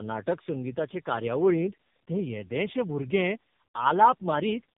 कर्नाटक संगीताचे कार्यावळींत तें येदेशें भुरगें आलाप मारीत